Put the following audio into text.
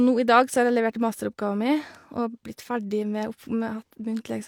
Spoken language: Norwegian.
nå i dag så har jeg levert masteroppgava mi, og blitt ferdig med opp med hatt muntlig